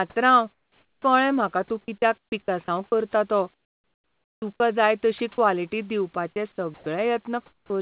पात्रांव, कळ्ळें म्हाका तूं कित्याक पिकासांव करता तो. तुका जाय तशी क्वालिटी दिवपाचे सगळे यत्न